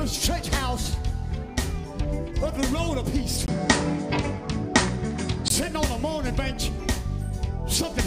church house up the road a piece, sitting on a mourning bench, something